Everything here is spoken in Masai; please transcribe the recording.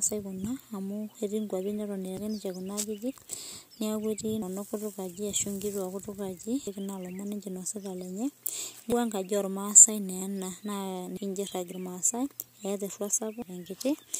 Kuna amu ketii nkwapii neton apake etaa Kuna ajijik neeku etii ntomonok kutukaji ashu nkituak kutakaji ebaiki naa elomon lenye enosita enkaji ormaasai naa ena naa oshi erg irmaasai etaa eruat sapuk netaa enkiti